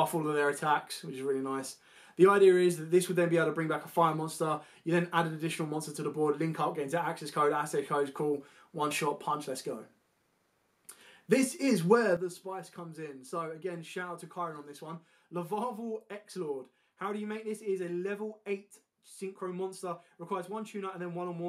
buff all of their attacks, which is really nice. The idea is that this would then be able to bring back a fire monster. You then add an additional monster to the board, link up, get into access code, access code, call, cool, one shot, punch, let's go. This is where the spice comes in. So again, shout out to Kyron on this one. Lavalval Exlord. How do you make this? It is a level 8 synchro monster. Requires one tuner and then one or more